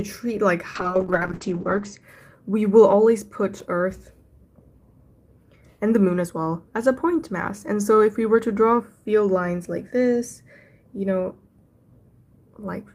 treat like how gravity works, we will always put Earth and the moon as well as a point mass. And so if we were to draw field lines like this, you know, like